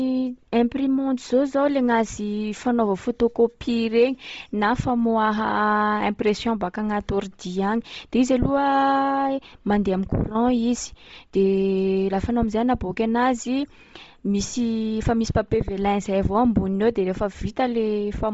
imprimante zao zao le gnazy fanaova photocopie regny na famoàha impression baka agnaty ordi any. De izy aloha, mandeha am'courant izy. De lafa anao am’zay anaboaky anazy, misy- fa misy papier velin zay avao amboniny ao de refa vita le